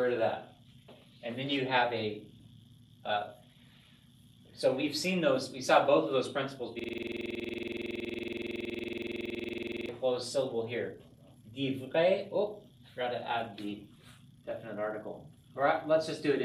rid of that. And then you have a, uh, so we've seen those, we saw both of those principles a closed syllable here. Divre, oh, forgot to add the definite article. All right, let's just do it